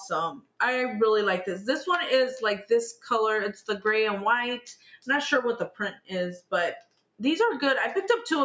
awesome i really like this this one is like this color it's the gray and white i'm not sure what the print is but these are good i picked up two